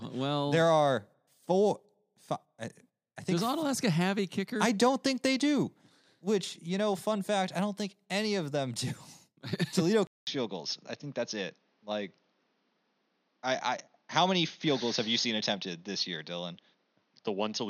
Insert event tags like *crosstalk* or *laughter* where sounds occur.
well, there are four. Five, I, I think does Onalaska have a kicker? I don't think they do. Which, you know, fun fact, I don't think any of them do. *laughs* Toledo kicks field goals. I think that's it. Like, I, I, how many field goals have you seen attempted this year, Dylan? The one